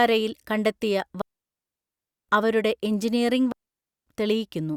കണ്ടെത്തിയ അവരുടെ എഞ്ചിനിയറിംഗ് തെളിയിക്കുന്നു.